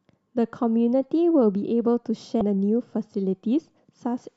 the community will be able to share the new facilities such